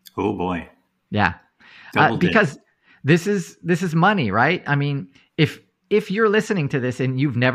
Oh boy. Yeah. Uh, because this is this is money, right? I mean, if if you're listening to this and you've never